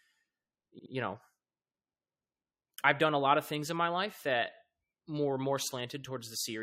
you know, I've done a lot of things in my life that more more slanted towards the serious